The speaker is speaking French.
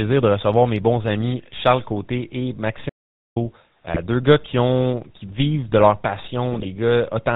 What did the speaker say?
plaisir de recevoir mes bons amis Charles Côté et Maxime Rondeau, euh, deux gars qui, ont, qui vivent de leur passion, des gars